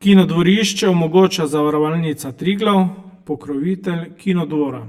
Kinodvorišče omogoča Zavarovalnica Triglav, pokrovitelj Kinodvora.